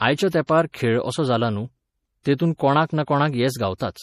आयच्या तेंपार खेळ असो जाला न्हूं, तेतूंत कोणाक ना कोणाक येस गावताच.